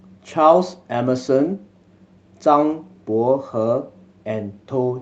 Charles Emmerson Zhang Bohe and Toh